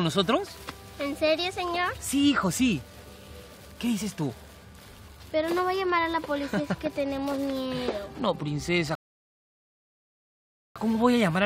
nosotros? ¿En serio, señor? Sí, hijo, sí. ¿Qué dices tú? Pero no va a llamar a la policía, es que tenemos miedo. No, princesa, ¿cómo voy a llamar a